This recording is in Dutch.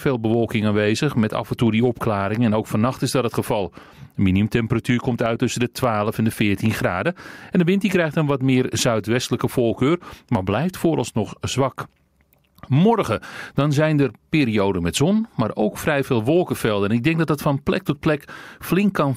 veel bewolking aanwezig met af en toe die opklaringen en ook vannacht is dat het geval. De minimumtemperatuur komt uit tussen de 12 en de 14 graden en de wind die krijgt een wat meer zuidwestelijke voorkeur, maar blijft vooralsnog zwak. Morgen dan zijn er perioden met zon, maar ook vrij veel wolkenvelden. En ik denk dat dat van plek tot plek flink kan